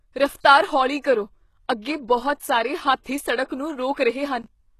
ਰਫ਼ਤਾਰ ਹੌਲੀ ਕਰੋ। ਅੱਗੇ ਬਹੁਤ ਸਾਰੇ ਹਾਥੀ ਸੜਕ ਨੂੰ ਰੋਕ ਰਹੇ ਹਨ।